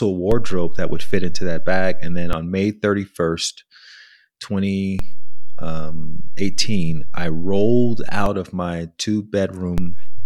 wardrobe that would fit into that bag. And then on May 31st, 2018, um, I rolled out of my two bedroom